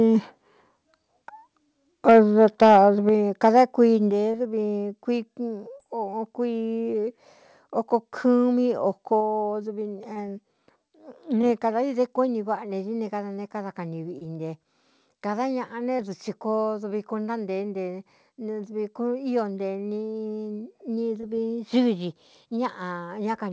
nteedvodátadvkadá kui ntee dvkuioko kɨmí oovne kādā i de kuéꞌni váꞌa ne dí ne káda ne káda kani viꞌi nte kādá ñaꞌa né du tsi koo duvi kun ntá nteé nt dvi ku ío nte nni duvi sɨñi ñaꞌa ñá kani